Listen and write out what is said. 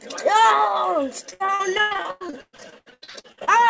Oh, oh no!